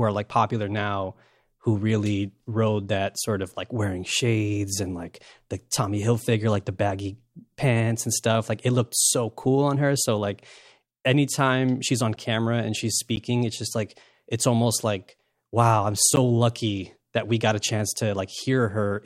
are like popular now who really rode that sort of like wearing shades and like the Tommy Hilfiger, like the baggy pants and stuff. Like it looked so cool on her. So like anytime she's on camera and she's speaking, it's just like it's almost like, wow, I'm so lucky that we got a chance to like hear her